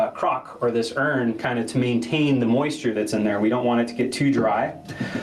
uh, crock or this urn kind of to maintain the moisture that's in there. We don't want it to get too dry.